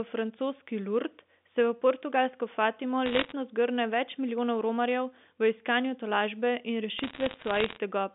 francoski Lurd se v portugalsko Fatimo letno zgrne več milijonov romarjev v iskanju tolažbe in rešitve svojih tegob.